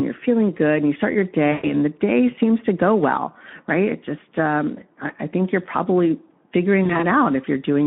you're feeling good, and you start your day, and the day seems to go well, right? It just, um, I, I think you're probably figuring that out if you're doing